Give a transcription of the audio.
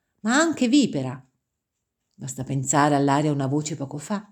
ma anche vipera, Basta pensare all'aria una voce poco fa.